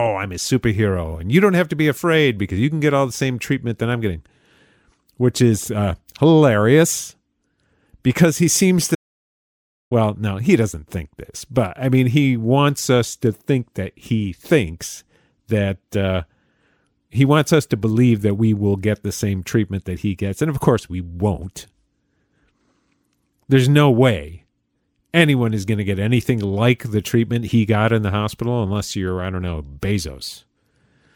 I'm a superhero. And you don't have to be afraid because you can get all the same treatment that I'm getting, which is uh, hilarious because he seems to well, no, he doesn't think this, but I mean, he wants us to think that he thinks that uh, he wants us to believe that we will get the same treatment that he gets. And of course, we won't there's no way anyone is going to get anything like the treatment he got in the hospital unless you're, I don't know, Bezos.